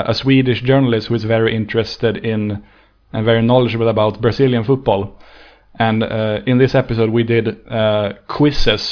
a Swedish journalist who is very interested in and very knowledgeable about Brazilian football. And uh, in this episode, we did uh, quizzes